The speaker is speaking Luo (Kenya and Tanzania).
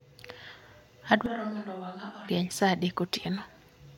adwaro mondo wang'a orieny sa adek otieno